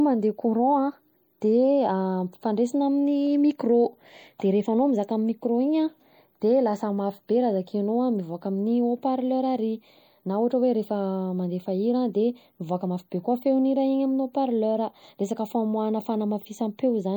mandeha courant an, de ampifandraisana amin'ny micro, de rehefa anao mizaka amin'ny micro iny an de lasa mafy be raha zakenao mivoaka amin'ny hautparleura ary na ohatra hoe rehefa mandefa hira de mivoaka mafy be koa feon'ny hira iny amin'ny haut parleura, resaka famoahana fanamafisam-peo